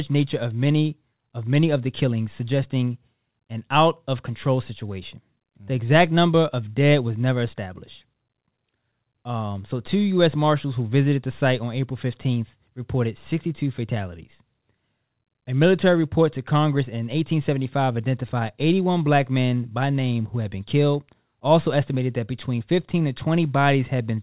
nature of many of many of the killings, suggesting an out of control situation. Mm. The exact number of dead was never established. Um, so, two U.S. Marshals who visited the site on April 15th reported 62 fatalities. A military report to Congress in 1875 identified 81 black men by name who had been killed, also estimated that between 15 to 20 bodies had been